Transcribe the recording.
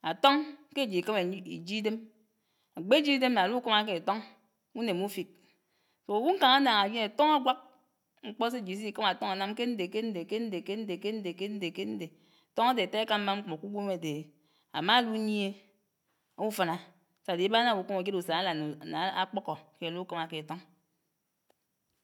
Átóñ ké ájíd íkámá íj'ídem, ákpé j'ídém ná álukámáké átóñ, unémé ufík ukáñ ánááñ ájid'ém átóñ ágwák mkpó séjid ís'íkámá átóñ ánám ké ñdé ké ñdé ké ñdé ké ñdé ké ñdé ké ñdé ké ñdé. Átóñ ádé átáá ékámbá mkpó k'uwém, ádéhé ámáluyiéhé, ufáná sádé íbágá náñá ábukán ujéd usán álán ná ákpókó ké álukámáké átóñ.